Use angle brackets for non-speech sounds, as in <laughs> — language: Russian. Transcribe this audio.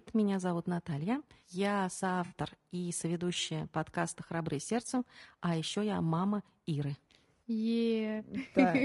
меня зовут Наталья. Я соавтор и соведущая подкаста «Храбрые сердцем», а еще я мама Иры. Е. Да, <laughs>